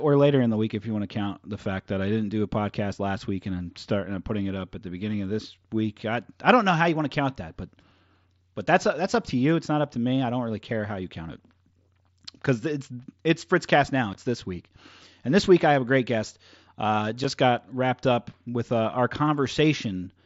or later in the week if you want to count the fact that I didn't do a podcast last week and I'm starting I'm putting it up at the beginning of this week. I I don't know how you want to count that, but but that's that's up to you. It's not up to me. I don't really care how you count it. Cuz it's it's Fritzcast now. It's this week. And this week I have a great guest. Uh, just got wrapped up with uh, our conversation